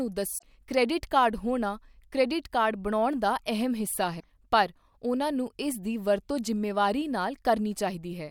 ਨੂੰ ਦੱਸੋ credit card ਹੋਣਾ ਕ੍ਰੈਡਿਟ ਕਾਰਡ ਬਣਾਉਣ ਦਾ ਅਹਿਮ ਹਿੱਸਾ ਹੈ, ਪਰ ਉਨ੍ਹਾਂ ਨੂੰ ਇਸ ਦੀ ਵਰਤੋਂ ਜ਼ਿੰਮੇਵਾਰੀ ਨਾਲ ਕਰਨੀ ਚਾਹੀਦੀ ਹੈ।